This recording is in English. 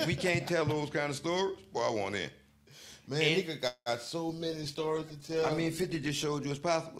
we can't tell those kind of stories? Boy, I want in. Man, and, nigga got so many stories to tell. I mean, Fifty just showed you it's possible